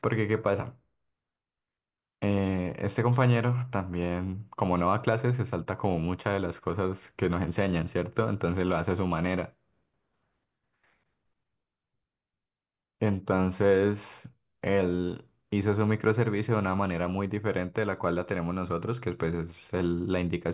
Porque, ¿qué pasa? Eh, este compañero también, como no va a clases, se salta como muchas de las cosas que nos enseñan, ¿cierto? Entonces lo hace a su manera. Entonces, él hizo su microservicio de una manera muy diferente de la cual la tenemos nosotros, que pues es el- la indicación